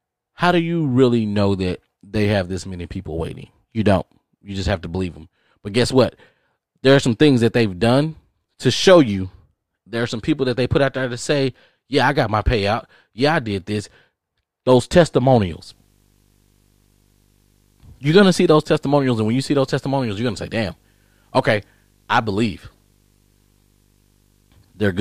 How do you really know that they have this many people waiting? You don't. You just have to believe them. But guess what? There are some things that they've done to show you. There are some people that they put out there to say, "Yeah, I got my payout. Yeah, I did this." Those testimonials. You're gonna see those testimonials, and when you see those testimonials, you're gonna say, "Damn, okay, I believe." They're